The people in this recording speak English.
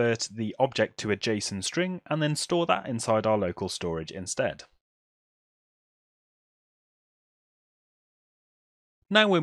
the object to a JSON string and then store that inside our local storage instead. Now when